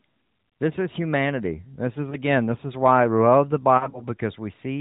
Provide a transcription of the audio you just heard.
This is humanity. This is again, this is why I love the Bible because we see